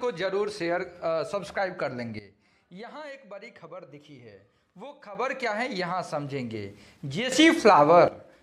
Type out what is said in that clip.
को जरूर share subscribe कर लेंगे यहाँ एक बड़ी खबर दिखी है वो खबर क्या है यहाँ समझेंगे जेसी फ्लावर